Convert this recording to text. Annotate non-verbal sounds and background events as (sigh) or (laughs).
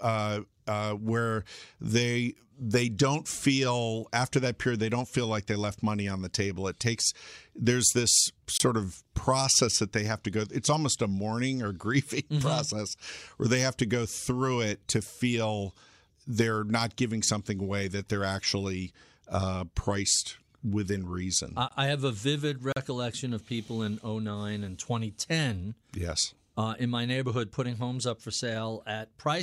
Uh, uh, where they they don't feel after that period they don't feel like they left money on the table. It takes there's this sort of process that they have to go. It's almost a mourning or (laughs) grieving mm-hmm. process where they have to go through it to feel they're not giving something away that they're actually uh, priced within reason. I have a vivid recollection of people in 09 and 2010. Yes. Uh, in my neighborhood, putting homes up for sale at prices